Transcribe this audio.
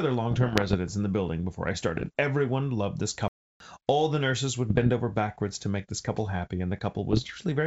other long-term residents in the building before I started. Everyone loved this couple. All the nurses would bend over backwards to make this couple happy, and the couple was usually very